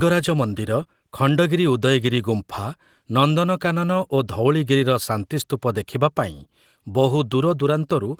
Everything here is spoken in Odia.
ଲିଙ୍ଗରାଜ ମନ୍ଦିର, ଖଣ୍ଡଗିରି-ଉଦୟଗିରି ଗୁମ୍ଫା, ନନ୍ଦନକାନନ ଓ ଧଉଳିଗିରିର ଶାନ୍ତି ସ୍ତୂପ ଦେଖିବା ପାଇଁ ବହୁ ଦୂରଦୂରାନ୍ତରୁ